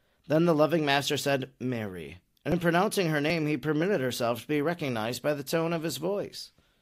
Then the loving master said, Mary. And in pronouncing her name, he permitted herself to be recognized by the tone of his voice.